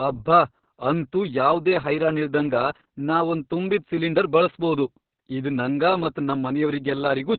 ಅಬ್ಬಾ ಅಂತೂ ಯಾವ್ದೇ ಹೈರಾಣಿಲ್ದಂಗ ನಾ ಒಂದ್ ತುಂಬಿದ್ ಸಿಲಿಂಡರ್ ಬಳಸ್ಭೌದು, ಇದ್ ನಂಗ ಮತ್ ನಮ್ ಮನಿಯವ್ರೆಲ್ಲಾರಿಗೂ